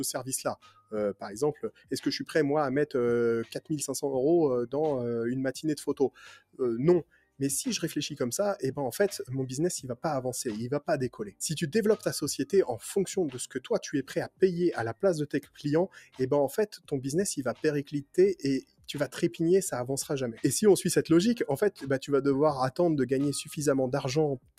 service-là Par exemple, est-ce que je suis prêt moi à mettre 4500 euros dans une matinée de photos Non. Mais si je réfléchis comme ça, et eh ben en fait, mon business il va pas avancer, il va pas décoller. Si tu développes ta société en fonction de ce que toi tu es prêt à payer à la place de tes clients, et eh ben en fait, ton business il va péricliter et tu vas trépigner, ça avancera jamais. Et si on suit cette logique, en fait, bah, tu vas devoir attendre de gagner suffisamment d'argent